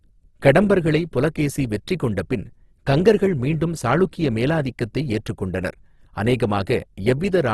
கடம்பர்களை புலகேசி வெற்றிகொண்ட பின், கங்கர்கள் மீண்டும் சாளுக்கிய மேலாதிக்கத்தை ஏற்றுக்கொண்டனர், அநேகமாக எவ்வித